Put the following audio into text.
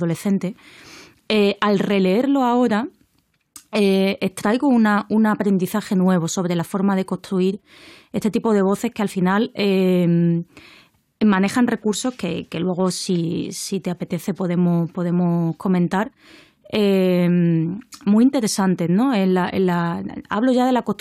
adolescente, al releerlo ahora eh, extraigo un aprendizaje nuevo sobre la forma de construir este tipo de voces que al final em, manejan recursos que, luego si, te apetece podemos, comentar. Em, muy interesantes, ¿no? En hablo ya de la